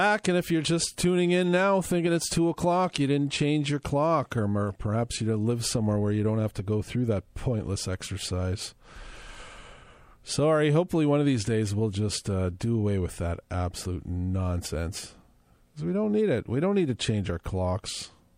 back, and if you're just tuning in now, thinking it's two o'clock, you didn't change your clock, or perhaps you live somewhere where you don't have to go through that pointless exercise. Sorry. Hopefully, one of these days we'll just uh, do away with that absolute nonsense, because we don't need it. We don't need to change our clocks